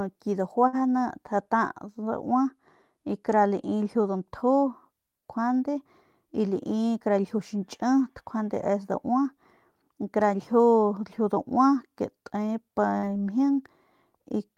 ki dajuajant ata daua y kara lai ljiu dantju juande y lai ljiu xiñchit njuande es daua kara ljiu daua tep mjing y